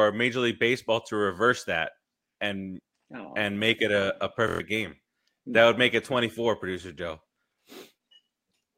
Major League Baseball to reverse that and oh. and make it a, a perfect game. That would make it 24, producer Joe.